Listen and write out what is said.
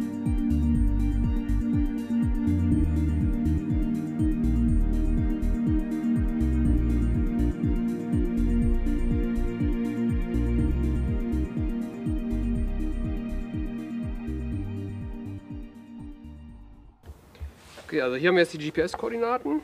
Okay, also hier haben wir jetzt die GPS-Koordinaten.